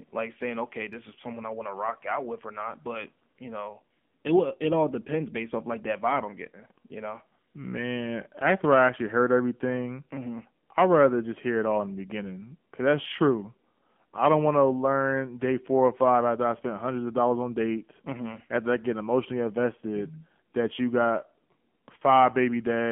like saying, okay, this is someone I want to rock out with or not. But you know, it will, it all depends based off like that vibe I'm getting. You know, man. After I actually heard everything, mm-hmm. I'd rather just hear it all in the beginning because that's true. I don't want to learn day four or five after I spent hundreds of dollars on dates, mm-hmm. after I get emotionally invested that you got five baby